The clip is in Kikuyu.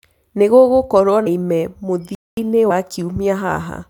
nigugukorwo ime mũthia ini wa kĩumĩa haha